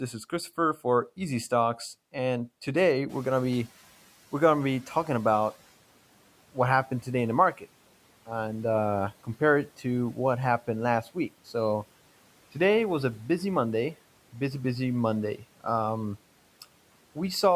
This is Christopher for Easy Stocks, and today we're gonna be we're gonna be talking about what happened today in the market and uh, compare it to what happened last week. So today was a busy Monday, busy busy Monday. Um, we saw